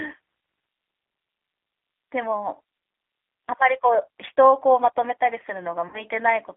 でも、あまりこう、人をこうまとめたりするのがいてないこ